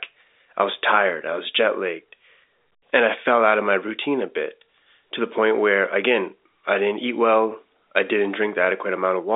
I was tired. I was jet lagged and I fell out of my routine a bit to the point where, again, I didn't eat well. I didn't drink the adequate amount of